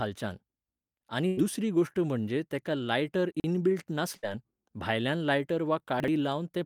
खालच्यान. आनी दुसरी गोश्ट म्हणजे तेका लायटर इनबिल्ट नासल्यान, भायल्यान लायटर वा काडी लावन तें